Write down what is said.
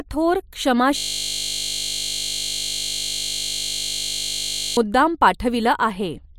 थोर क्षमाशील मुद्दाम पाठविलं आहे!